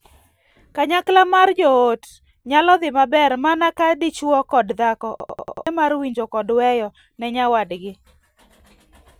Kanyakla mar joot nyalo dhii maber mana ka dichwo kod dhako mar winjo kod weyo ne nyawadgi.